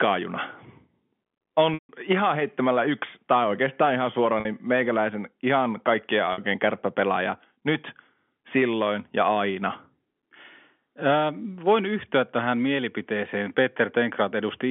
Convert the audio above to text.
pikajuna. On ihan heittämällä yksi, tai oikeastaan ihan suora niin meikäläisen ihan kaikkien oikein kärppäpelaaja. Nyt, silloin ja aina. Ää, voin yhtyä tähän mielipiteeseen. Peter Tenkrat edusti